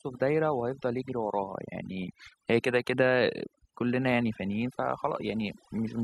في دايره وهيفضل يجري وراها يعني هي كده كده كلنا يعني فانيين فخلاص يعني مش مش